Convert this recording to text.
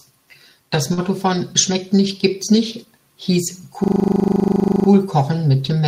Das Motto von "Schmeckt nicht, gibt’s nicht" hieß "Cool kochen mit Tim